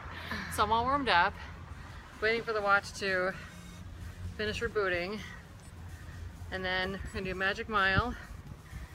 so I'm all warmed up, waiting for the watch to finish rebooting, and then we're gonna do Magic Mile.